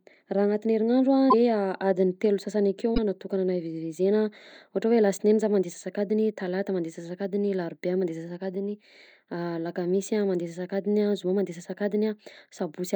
raha agnaty herignandro a adiny telo sasany akeo natokananahy ivezivezena ohatra hoe latsinainy zah mandeha asasakadiny, talata mandeha asasakadiny, larobia mandeha asasakadiny, a lakamisy a mandeha asasakadiny ,a zoma mandeh asasakadiny a sabosy